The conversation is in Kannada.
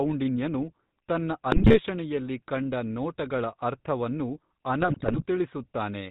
ಕೌಂಡಿನ್ಯನು ತನ್ನ ಅನ್ವೇಷಣೆಯಲ್ಲಿ ಕಂಡ ನೋಟಗಳ ಅರ್ಥವನ್ನು ಅನಂತನು ತಿಳಿಸುತ್ತಾನೆ.